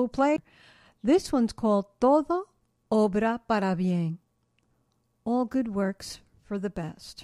play This one's called Todo Obra para Bien. All good works for the best,